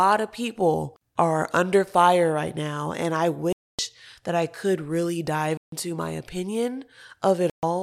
of people are under fire right now. And I wish that I could really dive into my opinion of it all,